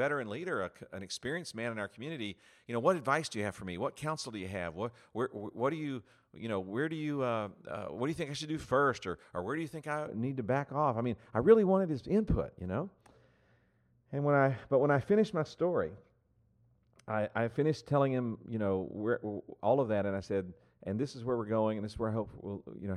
veteran leader, a, an experienced man in our community, you know, what advice do you have for me? What counsel do you have? What, where, what do you, you know, where do you, uh, uh, what do you think I should do first? Or, or where do you think I need to back off? I mean, I really wanted his input, you know? And when I, but when I finished my story, I, I finished telling him, you know, where, all of that. And I said, and this is where we're going. And this is where I hope we'll, you know,